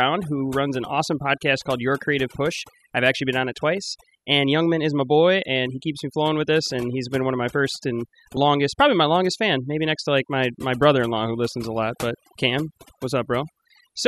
Brown, who runs an awesome podcast called Your Creative Push. I've actually been on it twice, and Youngman is my boy, and he keeps me flowing with this. And he's been one of my first and longest, probably my longest fan, maybe next to like my my brother-in-law who listens a lot. But Cam, what's up, bro?